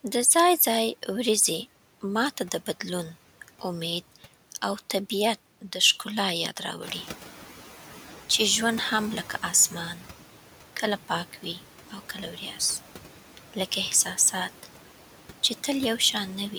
د ځای ځای وریځې ما ته د بدلون، امید، او طبیعت د ښکلا یاد راوړي چې ژوند هم لکه اسمان، کله پاک وي او کله وریځ. لکه احساسات، چې تل یو شان نه